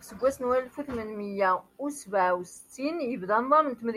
useggas n walef u tmenmiya u sebɛa U settin, yebda nḍam n